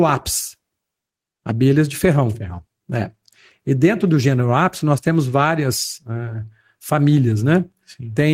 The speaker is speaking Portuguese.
Apis, abelhas de ferrão. De ferrão. É. E dentro do gênero Apis nós temos várias uh, famílias, né? Sim. Tem